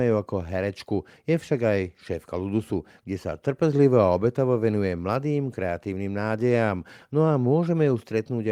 ju ako herečku, je však aj šéfka Ludusu, kde sa trpezlivo a obetavo venuje mladým kreatívnym nádejam. No a môžeme ju stretnúť